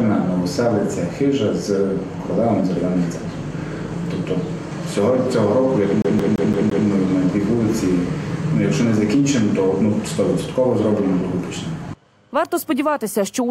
Новоселиця, Хижа з колегами з районних центрів. Тобто цього, цього року, я думаю, ми дві вулиці, ну якщо не закінчимо, то одну 100% зробимо, другу почнемо. Варто сподіватися, що